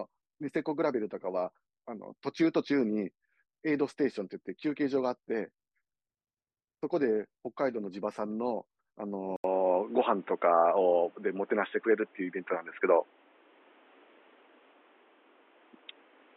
ニセコグラベルとかは、あの、途中途中に、エイドステーションって言って休憩所があって、そこで北海道の地場産の、あのーご飯とかを、でもてなしてくれるっていうイベントなんですけど、